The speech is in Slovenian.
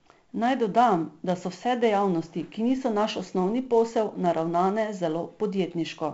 Naj dodam, da so vse dejavnosti, ki niso naš osnovni posel, naravnane zelo podjetniško.